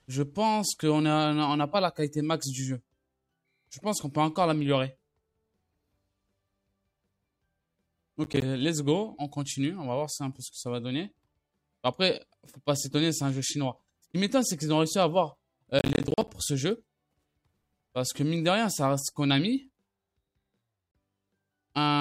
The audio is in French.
Je pense qu'on n'a on pas la qualité max du jeu. Je pense qu'on peut encore l'améliorer. Ok, let's go. On continue. On va voir un peu ce que ça va donner. Après, faut pas s'étonner, c'est un jeu chinois qui m'étonne, c'est qu'ils ont réussi à avoir euh, les droits pour ce jeu. Parce que mine de rien, ça reste Konami. Euh,